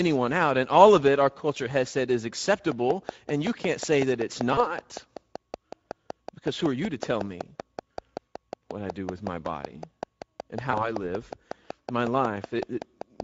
anyone out. And all of it, our culture has said, is acceptable, and you can't say that it's not, because who are you to tell me what I do with my body and how live my life? It, it,